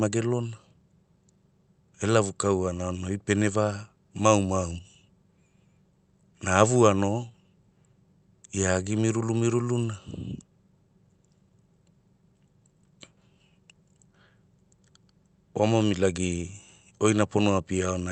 magelona, e lavu kaoana aonai oi pene va maumau mu, na avuano, ia agi mirulu miruluna. Wa mamilagi, oina pono apia aonai,